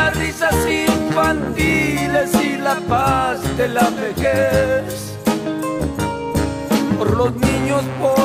las risas infantiles y la paz de la vejez. Por los niños, por